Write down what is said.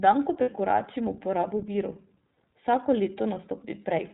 Dan, ko prekoračimo porabo virov, vsako leto nastopi prej.